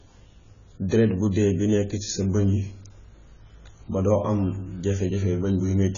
deret bu dee bi nekk ci sa bëñ yi ba doo am jafe-jafe bëñ buy metti.